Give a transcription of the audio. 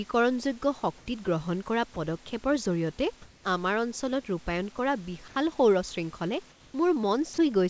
নৱীকৰণযোগ্য শক্তিত গ্ৰহণ কৰা পদক্ষেপৰ জৰিয়তে আমাৰ অঞ্চলত ৰূপায়ণ কৰা বিশাল সৌৰ শৃংখলে মোৰ মন চুই